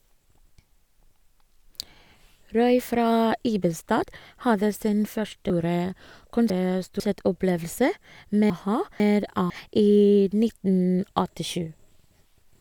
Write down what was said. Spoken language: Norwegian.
Roy fra Ibestad hadde sin første store konsertopplevelse med a-ha i 1987.